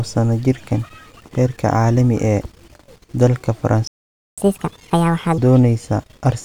jirkaan heerka caalami ee dalka Faransiiska ayaa waxaa dooneysa